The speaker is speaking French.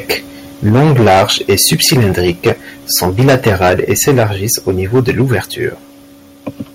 longues, larges et sub-cylindriques, sont bilatérales et s'élargissent au niveau de l'ouverture.